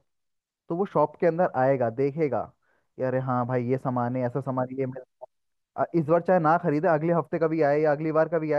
तो वो शॉप के अंदर आएगा देखेगा कि अरे हाँ भाई ये सामान है ऐसा सामान ये मिल आ, इस बार चाहे ना खरीदे अगले हफ्ते कभी आए या अगली बार कभी